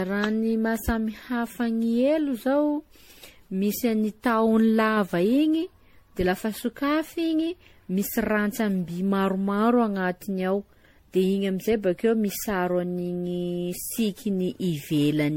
fizarany mahasamihafa gny elo zao: misy an'ny tahony lava igny de lafa sokafa igny, misy rantsam-by maromaro agnatiny ao de igny am'izay bakeo misaro an'igny sikiny ivelany